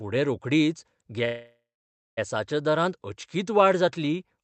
फुडें रोखडीच गॅसाच्या दरांत अचकीत वाड जातली